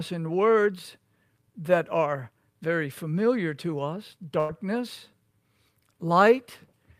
us in words that are very familiar to us darkness, light.